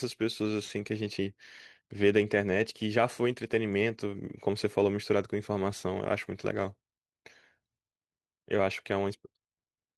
essas pessoas assim que a gente vê da internet, que já foi entretenimento, como você falou, misturado com informação, eu acho muito legal. Eu acho que é um.